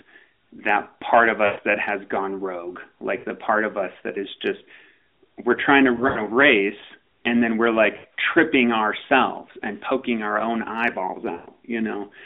that part of us that has gone rogue, like the part of us that is just, we're trying to run a race and then we're like tripping ourselves and poking our own eyeballs out, you know?